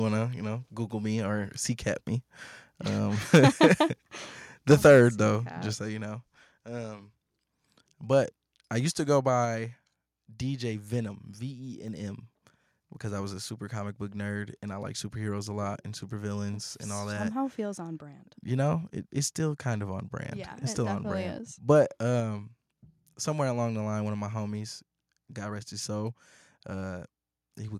wanna, you know, Google me or CCAP me. Um, the third though, just so you know. Um, but I used to go by DJ Venom, V E N M, because I was a super comic book nerd and I like superheroes a lot and supervillains and all that. Somehow feels on brand. You know, it, it's still kind of on brand. Yeah, it's still it on brand. Is. But um, somewhere along the line, one of my homies, God rest his soul, uh, he would